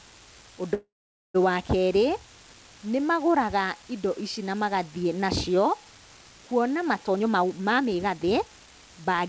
Ũndũ wa kerĩ, nĩmagũraga indo ici na magathiĩ nacio, kuona matonyo mau ma mĩgathĩ,